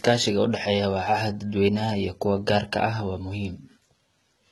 iskaashiga u dhexeeya waaxaha dadweynaha iyo kuwa gaarka ah waa muhiim.